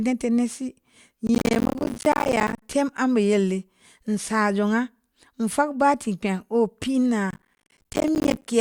tene tenesi yemu bu jahya timp ambu yelle nsa jung'a ofang ba timpe opinna tem yet kiya